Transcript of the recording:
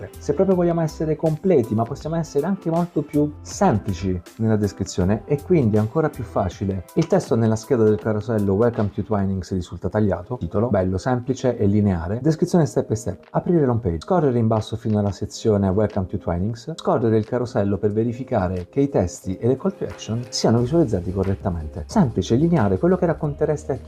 Se proprio vogliamo essere completi, ma possiamo essere anche molto più semplici nella descrizione e quindi ancora più facile, il testo nella scheda del carosello carrello Welcome to Twining si risulta tagliato, titolo, bello, semplice e lineare, descrizione step by step, aprire home page, scorrere in basso fino alla sezione Welcome to Twinings, scorrere il carosello per verificare che i testi e le call to action siano visualizzati correttamente. Semplice, lineare, quello che raccontereste a